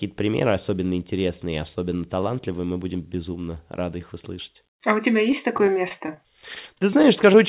какие-то примеры, особенно интересные, особенно талантливые, мы будем безумно рады их услышать. А у тебя есть такое место? Ты знаешь, скажу